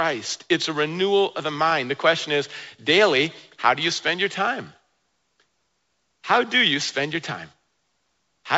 Christ. It's a renewal of the mind. The question is daily, how do you spend your time? How do you spend your time? How